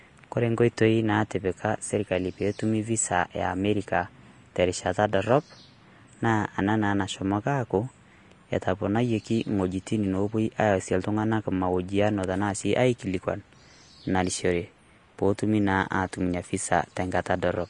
Wore nkoitoi natipika sirkali petumi visa e america te rishata dorop naa enaa nashomoki aaku etoponayieki wuejiting napuooi aasie mahojiano aashu aikilikuanishore petumi inaa visa tenkata dorop